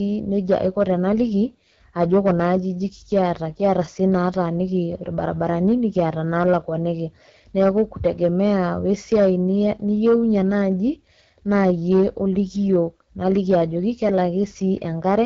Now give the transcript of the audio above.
neija aiko tenaliki ajo kunaajijik kiata, kiata sii naataniki orbarabarani nikiata naalakuaniki neaku kutegemea oesiai niyounye enaaji naayie oliki yiook naliki ajoki kelaki sii enkare